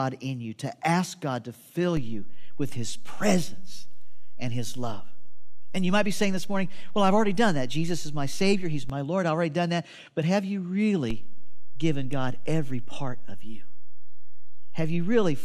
in you, to ask God to fill you with His presence and His love. And you might be saying this morning, Well, I've already done that. Jesus is my Savior, He's my Lord, I've already done that. But have you really given God every part of you? Have you really